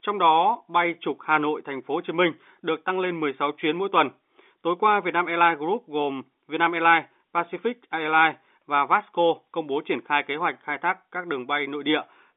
trong đó bay trục Hà Nội Thành phố Hồ Chí Minh được tăng lên 16 chuyến mỗi tuần. Tối qua, Vietnam Airlines Group gồm Vietnam Airlines, Pacific Airlines và Vasco công bố triển khai kế hoạch khai thác các đường bay nội địa